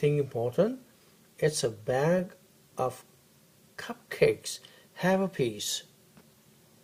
important? It's a bag of cupcakes. Have a piece.